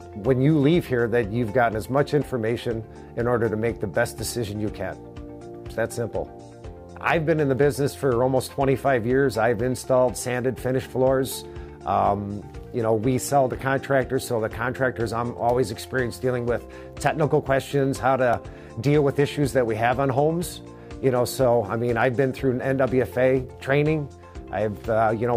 when you leave here that you've gotten as much information in order to make the best decision you can. It's that simple. I've been in the business for almost 25 years. I've installed, sanded, finished floors, um, you know, we sell to contractors, so the contractors I'm always experienced dealing with technical questions, how to deal with issues that we have on homes. You know, so I mean, I've been through an NWFA training. I've, uh, you know,